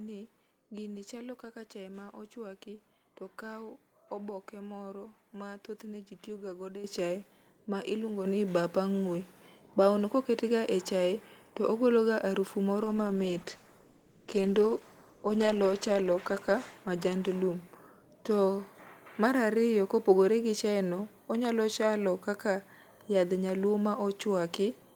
ni gini chalo kaka chae ma ochwaki, to okao oboke moro ma thothne ji tiyoga godo e chae ma iluongo ni bap ang'we. Bao no koket ga e chae to ogolo harufu moro mamit, kendo onyalo chalo kaka majand lum. To mar ariyo kopogore gi chae no, onyalo chalo kaka yadh nyaluo ma ochwaki